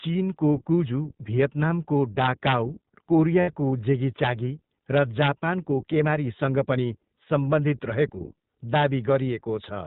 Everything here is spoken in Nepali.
चिनको कुजू, भियतनामको डा काऊ, कोरियाको जेगिचागी र जापानको केमारीसँग पनि सम्बन्धित रहेको दावी गरिएको छ।